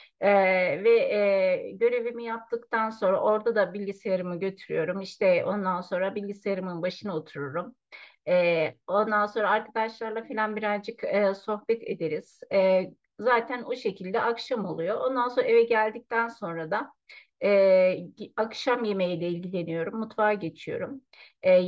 Ee, ve e, görevimi yaptıktan sonra orada da bilgisayarımı götürüyorum. İşte ondan sonra bilgisayarımın başına otururum. E, ondan sonra arkadaşlarla falan birazcık e, sohbet ederiz. E, zaten o şekilde akşam oluyor. Ondan sonra eve geldikten sonra da e, akşam yemeğiyle ilgileniyorum. Mutfağa geçiyorum. E,